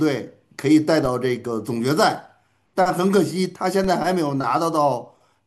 队可以带到这个总决赛，但很可惜他现在还没有拿到到